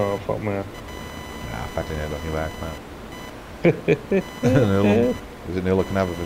valt me. Ja, fatting heeft dat niet waard, maar... een hele, er is een hele knappe